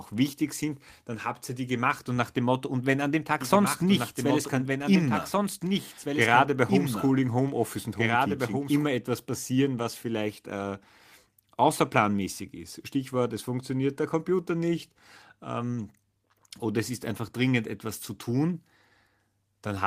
wichtig sind, dann habt ihr die gemacht und nach dem Motto, und wenn an dem Tag sonst nichts, weil es kann immer, gerade bei Homeschooling, Homeoffice und Hometeaching, immer etwas passieren, was vielleicht äh, außerplanmäßig ist. Stichwort, es funktioniert der Computer nicht ähm, oder es ist einfach dringend etwas zu tun, dann